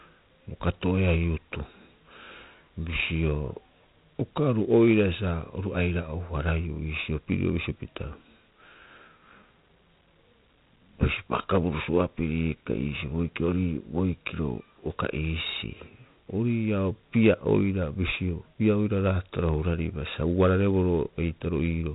Bo kato'oeaa youth, bisio uka oru oira sa oru aira ou- haraiiu iisio piriro bisio pita bo sipaaka burusu- harapiri kai iisio boikiro ori'ii boikiro, uka iisii. Ori ii'aa o opii'a oira bisio opii'a oira raataro huraribaa sa ubarareboo roo eitaroo iiroo,